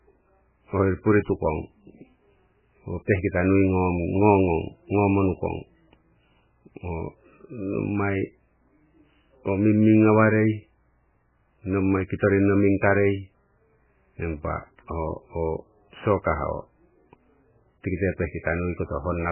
hoyori puri tukong ho pehkita nui ngongong, ngomo nukong ho nommai ho mingming ngawarei, nommai kitorinno mingkarei, impa ho soccer ho tiki pehkit nui koto honna